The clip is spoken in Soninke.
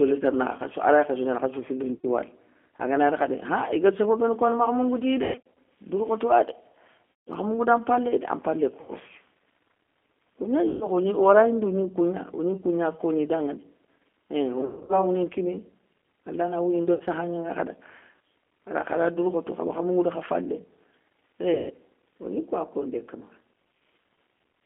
do létare nakha khasso aray khasso gnana khassou fili onti wala, aganari khadi, khan igar sofo béni kowane makh moungou diye dé, dourkhotoadé, makha moungou dan mpaléy dé, an mpalé korossi kou gnagno ogni o arayindou gni kougna ognikougna koni danŋadé heinnn, ono douwawouni nkini, allah na wouyi ndo sakha gnaŋa khada, khana douroukhoto khamakha moungou do kha falé, heinn ogni kouwa kono dé camara ké.